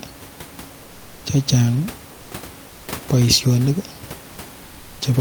Che Chang boisionik chebo